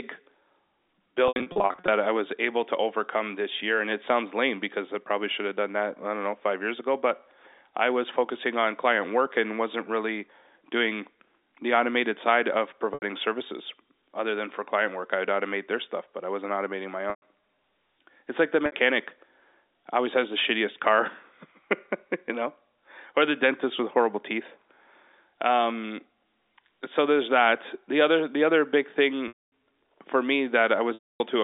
building block that I was able to overcome this year. And it sounds lame because I probably should have done that, I don't know, five years ago, but I was focusing on client work and wasn't really doing the automated side of providing services other than for client work. I would automate their stuff, but I wasn't automating my own. It's like the mechanic always has the shittiest car you know, or the dentist with horrible teeth. Um, so there's that. The other the other big thing for me that I was to